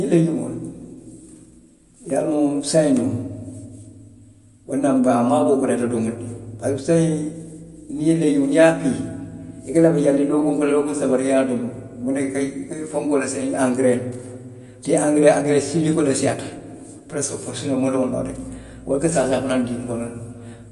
Ňiŋ leegumoolui ye a loŋ saayiŋ noŋ, wolaŋ na a maaboo koleyaata domondiŋ. Saayiŋ, leegumoo niŋ iye a fii, i ka lafi le lookuŋ fula lookuŋ saba, i ye a domo. Muŋ na i ka fenkoo le saŋ ňiŋ angereelu. Te angeree, angeree simikoo le siiyaata peresiko wolu ka saasaa fanaŋ dii moolu la le.